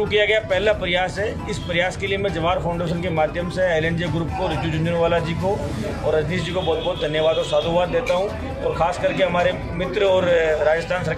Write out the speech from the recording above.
किया गया पहला प्रयास है इस प्रयास के लिए मैं जवाहर फाउंडेशन के माध्यम से एल ग्रुप को रिजू झुंझुनवाला जी को और रजनीश जी को बहुत बहुत धन्यवाद और साधुवाद देता हूँ और ख़ास करके हमारे मित्र और राजस्थान